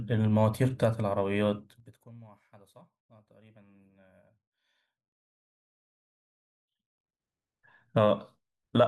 المواتير بتاعت العربيات بتكون موحدة صح؟ اه تقريبا اه آه. لا